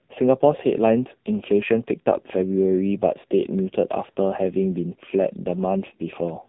Singapore's headlines inflation picked up February but stayed muted after having been flat the month before